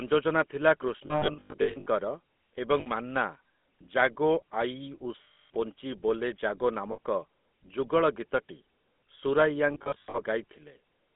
ସଂଯୋଜନା ଥିଲା କୃଷ୍ଣ ଚନ୍ଦ୍ର ଦେ'ଙ୍କର, ଏବଂ ମାନ୍ନା 'ଜାଗୋ ଆୟି ଉଷା ପୋଞ୍ଚି ବୋଲେ ଜାଗୋ' ନାମକ ଯୁଗଳ ଗୀତଟି ସୁରାଇୟାଙ୍କ ସହ ଗାଇଥିଲେ,